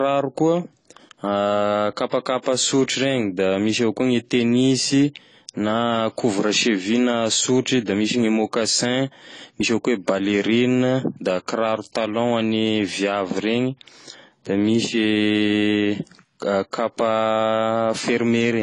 kiraro koa kapakaka sotry reny, misy avao gne tenisy na couvre cheville na sotry da misy gne moccassin, misy avao koa e ballerina, da kiraro talon hoagne viavy reny, da misy kapa ferme